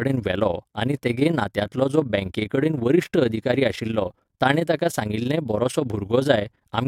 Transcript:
कडेन व्हेलो आनी तेगे नात्यांतलो जो बँकें कडेन वरिश्ट अधिकारी आशिल्लो, ताणें ताका सांगिल्लें बरोसो भुरगो जाय, आमगे